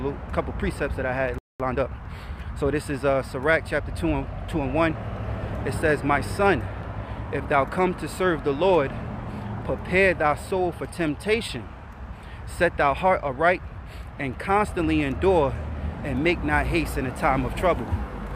little, couple precepts that I had lined up. So this is uh, Sirach chapter 2 and, 2 and 1. It says, My son, if thou come to serve the Lord, prepare thy soul for temptation. Set thy heart aright and constantly endure and make not haste in a time of trouble.